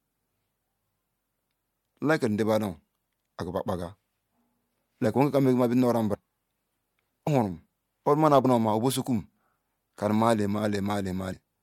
ake kiri nde badu nu aywer pa kpangwoa ake weraka ma bry na ora mbura, ahuru oburu male bum noma obu surkum Kalum ma Lery ma loay ma